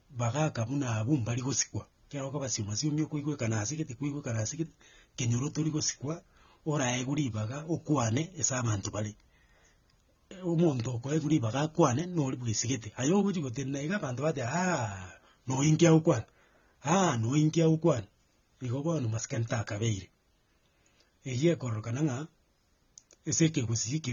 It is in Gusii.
bagaka buna abwo mbarigosikwa, ekero okoba sioma siomi okoigweka na asegete kwaigekwa na asegete, kenyoro tori gosikwa, oraewa ribaga okwane ase abanto bare. E- omonto okoewa ribaga akwane noori bwesigete aye ogochi gotenena iga, banto bateba aaaa na oyi ninki agokwana, aaa na oyi ninki agokwana, igo bono masikani takabeire, eywo ekororekana ng'a ase ekegusii